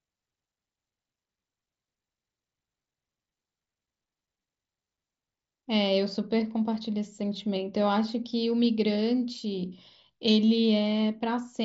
É, eu super compartilho esse sentimento. Eu acho que o migrante, ele é para